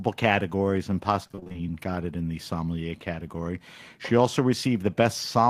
categories, and Pascaline got it in the sommelier category. She also received the best